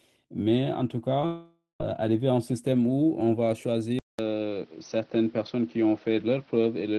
Mais en tout cas, euh, arriver à un système où on va choisir euh, certaines personnes qui ont fait leurs preuves et leur dire,